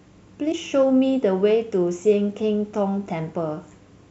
please show me the way to Sian Keng Tong Temple